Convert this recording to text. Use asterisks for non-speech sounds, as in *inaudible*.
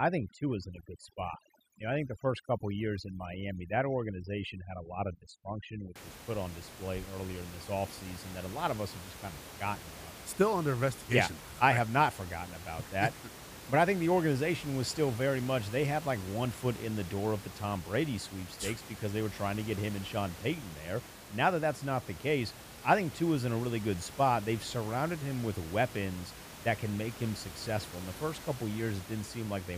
I think Tua is in a good spot. You know, I think the first couple years in Miami, that organization had a lot of dysfunction, which was put on display earlier in this offseason that a lot of us have just kind of forgotten about. Still under investigation, yeah, I have not forgotten about that. *laughs* But I think the organization was still very much, they had like one foot in the door of the Tom Brady sweepstakes *sighs* because they were trying to get him and Sean Payton there. Now that that's not the case, I think Tua's in a really good spot. They've surrounded him with weapons that can make him successful. In the first couple years, it didn't seem like they